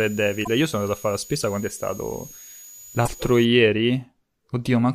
Red Devil. Io sono andato a fare la spesa quando è stato l'altro ieri, oddio, manco